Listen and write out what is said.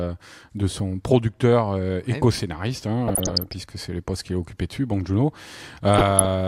de son producteur euh, eh éco-scénariste, hein, puisque c'est le poste qu'il a occupé dessus, Bong juno le